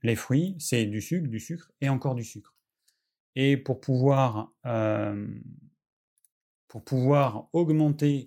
les fruits, c'est du sucre, du sucre et encore du sucre. Et pour pouvoir, euh, pour pouvoir augmenter